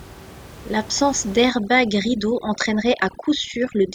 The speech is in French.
L’absence d’airbags rideaux entraînerait à coup sûr le